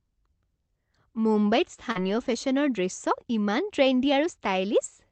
মুম্বাইত স্থানীয় ফেশ্বনৰ দৃশ্য ইমান ট্ৰেণ্ডি আৰু ষ্টাইলিছ।